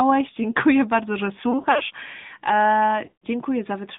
czekałeś. Dziękuję bardzo, że słuchasz. E, I dziękuję za